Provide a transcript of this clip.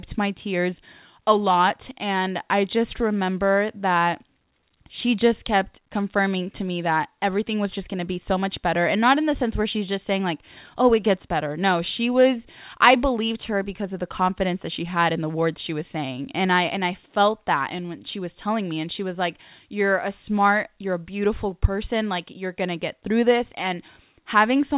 my tears a lot and I just remember that she just kept confirming to me that everything was just going to be so much better and not in the sense where she's just saying like oh it gets better no she was i believed her because of the confidence that she had in the words she was saying and i and i felt that and when she was telling me and she was like you're a smart you're a beautiful person like you're going to get through this and having